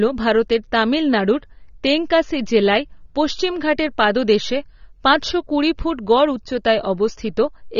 ভারতের তামিলনাড়ুর তেঙ্কাসি জেলায় পশ্চিমঘাটের পাদদেশে পাঁচ শো কুড়ি ফুট গড় উচ্চতায় অবস্থিত